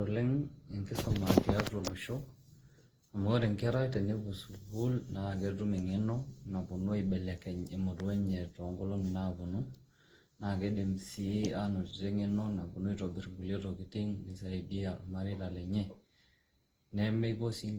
oleng' enkisuma tiatua olosho amu ore nkera tenepuo sukuul naake etum eng'eno naponu aibekeleny emurua enye to nkolong'i naaponu, naake idim sii anotito eng'eno naponu aitobir nkulie tokitin nisaidia irmareita lenye nemepuo sii duo